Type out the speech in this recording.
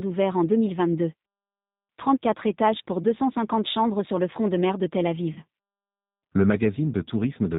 ouvert en 2022. 34 étages pour 250 chambres sur le front de mer de Tel Aviv. Le magazine de tourisme de